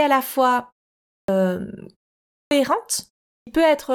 à la fois cohérente peut être